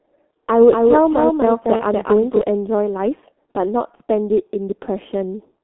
I would tell myself that I'm going to enjoy life but not spend it in depression